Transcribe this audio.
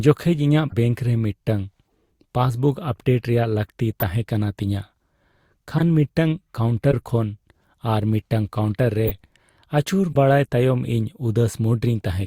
ᱡᱚᱠᱷᱮᱡ ᱤᱧᱟᱹᱜ ᱵᱮᱝᱠ ᱨᱮ ᱢᱤᱫᱴᱟᱝ ᱯᱟᱥᱵᱩᱠ ᱟᱯᱰᱮᱴ ᱨᱮᱭᱟᱜ ᱞᱟᱹᱠᱛᱤ ᱛᱟᱦᱮᱸᱠᱟᱱᱟ ᱛᱤᱧᱟᱹ ᱠᱷᱟᱱ ᱢᱤᱫᱴᱟᱝ ᱠᱟᱣᱩᱱᱴᱟᱨ ᱠᱷᱚᱱ ᱟᱨ ᱢᱤᱫᱴᱟᱝ ᱠᱟᱣᱩᱱᱴᱟᱨ ᱨᱮ ᱟᱹᱪᱩᱨ ᱵᱟᱲᱟᱭ ᱛᱟᱭᱚᱢ ᱤᱧ ᱩᱫᱟᱹᱥ ᱢᱩᱰ ᱨᱮᱧ